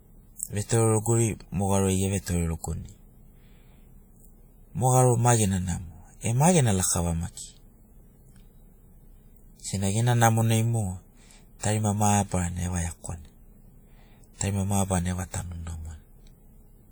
Vetorelogori mo ḡaro ai evetorelogoni mo ḡaro ma ḡena namo e ma ḡena lakava maki sena ḡena namonai mo tarima mabarana eva iakuani tarima mabarana ḡema tanu namoni